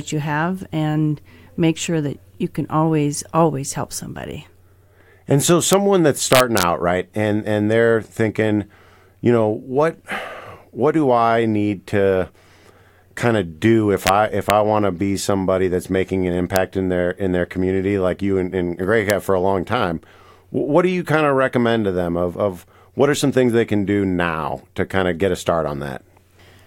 you have and make sure that you can always always help somebody. And so someone that's starting out, right? And and they're thinking, you know, what what do I need to kind of do if I if I want to be somebody that's making an impact in their in their community like you and, and Greg have for a long time? What do you kind of recommend to them of of what are some things they can do now to kind of get a start on that?